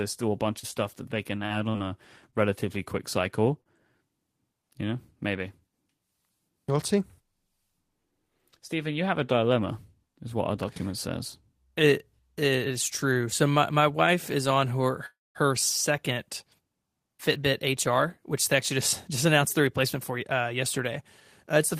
there's still a bunch of stuff that they can add on a relatively quick cycle. You know, maybe. We'll see. Stephen, you have a dilemma, is what our document says. it is true. So, my, my wife is on her, her second Fitbit HR, which they actually just, just announced the replacement for uh, yesterday. Uh, it's the